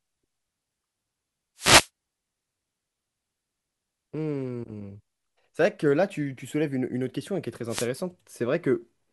hmm. C'est vrai que là, tu, tu soulèves une, une autre question et qui est très intéressante. C'est vrai que